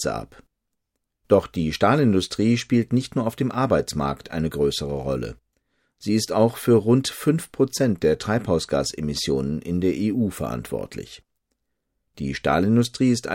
ab. Doch die Stahlindustrie spielt nicht nur auf dem Arbeitsmarkt eine größere Rolle Sie ist auch für rund 5 Prozent der Treibhausgasemissionen in der EU verantwortlich. Die Stahlindustrie ist